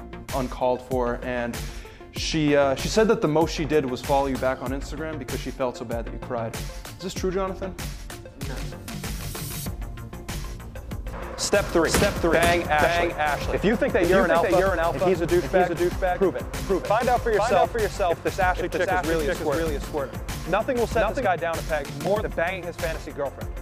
uncalled for, and she, uh, she said that the most she did was follow you back on Instagram because she felt so bad that you cried. Is this true, Jonathan? No. Step three, bang Ashley. If you think that you're an alpha and he's a douchebag, prove it. Find out for yourself if this Ashley chick is really a squirter. Nothing will set this guy down a peg more than banging his fantasy girlfriend.